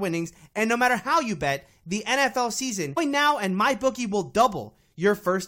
winnings, and no matter how you bet, the NFL season Join now and MyBookie will double your first